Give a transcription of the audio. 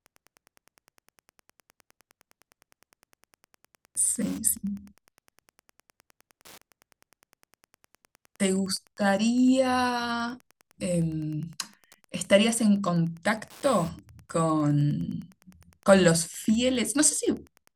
Sí, sí. ¿Te gustaría, em, estarías en contacto con, con los fieles? No sé si